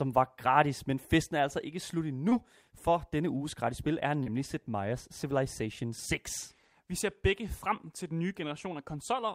som var gratis, men festen er altså ikke slut endnu, for denne uges gratis spil er nemlig Sid Meier's Civilization 6. Vi ser begge frem til den nye generation af konsoller